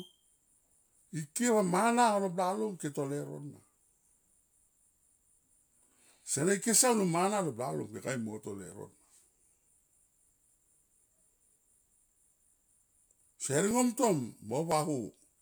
ike va mana lo blaolm ke to leuro no sene ike siam lo mana lo bla lem ke ka mui mo to leuro na se ringom tom mo va ho